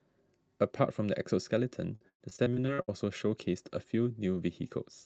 apart from the exoskeleton the seminar also showcased a few new vehicles